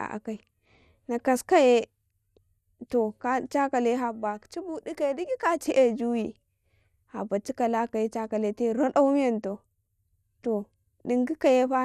a akai na kaskaye to ca kala habba gidi kaci na kiye haba ci kalakaye cakale te radau mentau to dinkikajese'